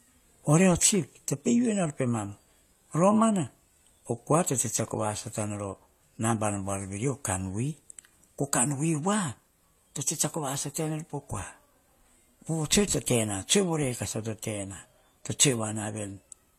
oria o tsip to yu enor pemam romana kua to tsitsiako vasata nor a nambana buar veri o kanwi ko kanwi wa to tsitsiako vasata menor pokoa po tsue to tena, tsue vorekasa to tena to tsue wanaveni